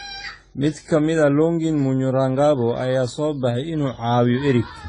Mid ka mid ah, Longin Munyurangabo, ayaa u soo baxay inuu caawiyo Eric.